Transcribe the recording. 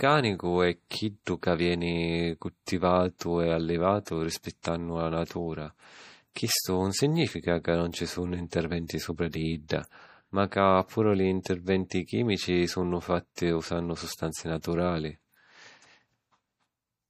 orgànicu è chiddu ca veni culltivatu e allivatu rispittannu la natura. Chistu nun signìfica ca nun ci sunnu nterventi supra di idda, ma ca puru li nterventi chìmici sunnu fatti usannu sustanzi naturali,